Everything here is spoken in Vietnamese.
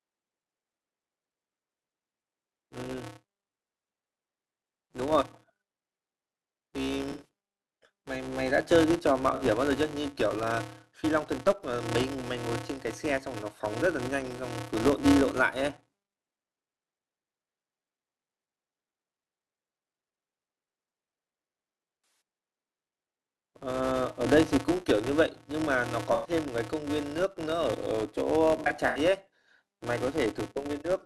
ừ. đúng rồi thì mày mày đã chơi cái trò mạo hiểm bao giờ chưa như kiểu là phi long thần tốc là mấy mày ngồi trên cái xe xong nó phóng rất là nhanh xong cứ lộn đi lộn lại ấy ờ, ở đây thì cũng kiểu như vậy nhưng mà nó có thêm một cái công viên nước nữa ở, ở chỗ bãi cháy ấy mày có thể thử công viên nước